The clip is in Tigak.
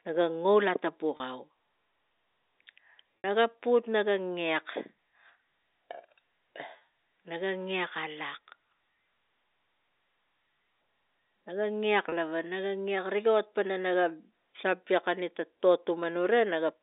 naga ngaul atapukau nak put naga ngek naga ngek alak naga lava riga ot pana na ga vikon tato tuman na ga